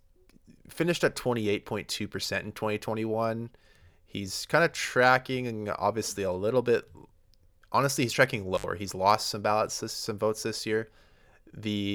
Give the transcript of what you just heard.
finished at 28.2% in 2021. He's kind of tracking, obviously, a little bit honestly, he's tracking lower. He's lost some ballots, this, some votes this year. The